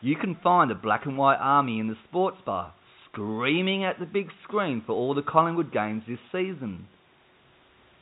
You can find the Black and White Army in the sports bar, screaming at the big screen for all the Collingwood games this season.